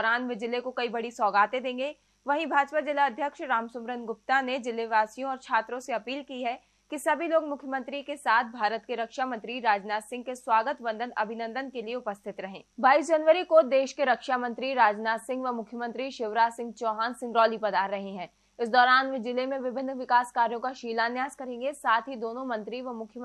दौरान वे जिले को कई बड़ी सौगातें देंगे वहीं भाजपा जिला अध्यक्ष रामसुमरन गुप्ता ने जिले वासियों और छात्रों से अपील की है कि सभी लोग मुख्यमंत्री के साथ भारत के रक्षा मंत्री राजनाथ सिंह के स्वागत वंदन अभिनंदन के लिए उपस्थित रहें। 22 जनवरी को देश के रक्षा मंत्री राजनाथ सिंह व मुख्यमंत्री शिवराज सिंह चौहान सिंगरौली पधार रहे हैं इस दौरान वे जिले में विभिन्न विकास कार्यों का शिलान्यास करेंगे साथ ही दोनों मंत्री व मुख्यमंत्री